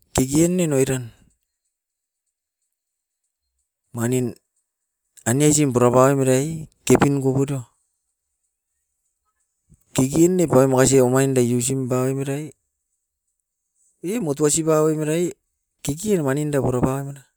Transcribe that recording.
kikinin oiran. Manin aine aisim purapau merai kepin gogodo, kikin ne pau makasi omain da usim paumerai i motouasipa oimerai kikin maninda pura pauana.